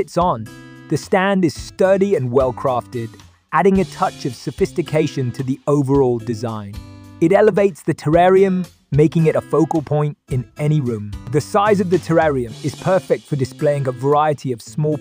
sits on. The stand is sturdy and well-crafted, adding a touch of sophistication to the overall design. It elevates the terrarium, making it a focal point in any room. The size of the terrarium is perfect for displaying a variety of small